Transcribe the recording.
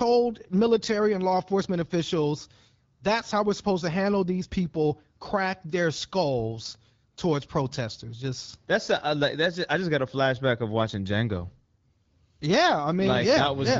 told military and law enforcement officials, "That's how we're supposed to handle these people. Crack their skulls." towards protesters. Just that's a, that's just, I just got a flashback of watching Django. Yeah, I mean, like yeah, that was yeah.